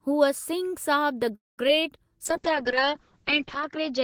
हूअ Singh Saab the Great, Satyagraha ऐं ठाकरे